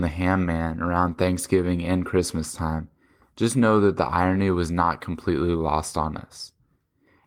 the ham man around Thanksgiving and Christmas time, just know that the irony was not completely lost on us.